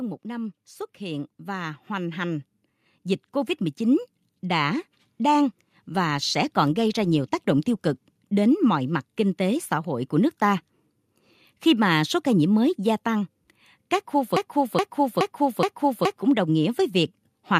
một năm xuất hiện và hoành hành, dịch COVID-19 đã, đang và sẽ còn gây ra nhiều tác động tiêu cực đến mọi mặt kinh tế xã hội của nước ta. Khi mà số ca nhiễm mới gia tăng, các khu vực cũng đồng nghĩa với việc hoạt